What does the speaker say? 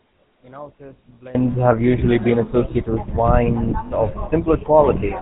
In Alsace, blends have usually been associated with wines of simpler quality.